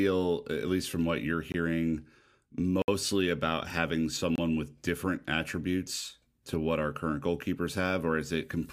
deal, at least from what you're hearing? mostly about having someone with different attributes to what our current goalkeepers have, or is it